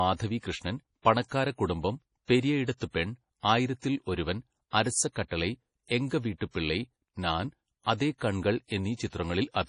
മാധവി കൃഷ്ണൻ, 'പണക്കാര കുടുംബം', 'പെരിയ ഇടത്ത് പെൺ', 'ആയിരത്തിൽ ഒരുവൻ', 'അരസ കട്ടളൈ', 'എങ്ക വീട്ടുപിള്ളൈ', 'നാൻ', 'അതേ കൺകൾ' എന്നീ ചിത്രങ്ങളിൽ